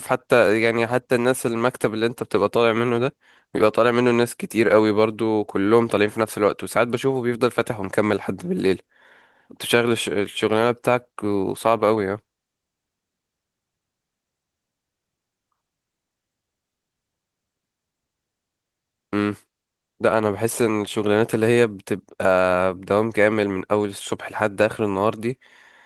حتى يعني حتى الناس المكتب اللي انت بتبقى طالع منه ده بيبقى طالع منه ناس كتير قوي برضو كلهم طالعين في نفس الوقت وساعات بشوفه بيفضل فاتح ومكمل لحد بالليل انت شغل الش- الشغلانة بتاعك وصعب قوي اه امم لا انا بحس ان الشغلانات اللي هي بتبقى بدوام كامل من اول الصبح لحد اخر النهار دي